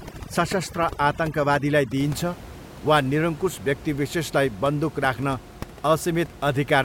सशस्त्र आतङ्कवादीलाई दिइन्छ वा निरंकुश व्यक्तिविशेषलाई बन्दुक राख्न असीमित अधिकार